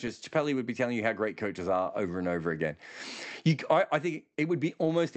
coaches, Chappelli would be telling you how great coaches are over and over again. You, I, I, think it would be almost